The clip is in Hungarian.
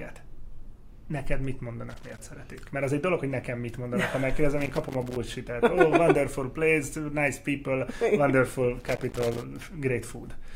Uh-huh. Neked mit mondanak, miért szeretik? Mert az egy dolog, hogy nekem mit mondanak, ha megkérdezem, én kapom a bullshit Oh, wonderful place, nice people, wonderful capital, great food.